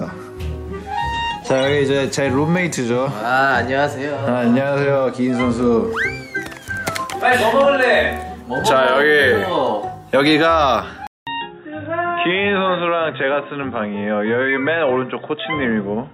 자 여기 이제 제 룸메이트죠. 아 안녕하세요. 아, 안녕하세요 기인 선수. 빨리 뭐 먹을래? 뭐 자 여기 뭐 여기가 기인 선수랑 제가 쓰는 방이에요. 여기 맨 오른쪽 코치님이고.